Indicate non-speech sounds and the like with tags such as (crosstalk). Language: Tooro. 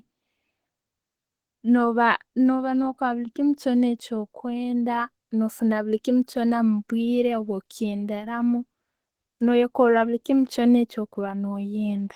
no ba, (hesitation) no ba no kora buli kimu kyoona kyokwenda, no funa bulikiimu kyona mubwiire. Noyekora bulikimu kyoona kyokuhura no' yenda.